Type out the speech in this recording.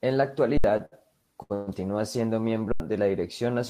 En la actualidad, continúa siendo Miembro de la Dirección